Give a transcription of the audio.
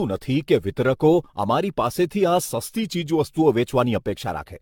નથી કે વિતરકો અમારી પાસેથી આ સસ્તી ચીજવસ્તુઓ વેચવાની અપેક્ષા રાખે.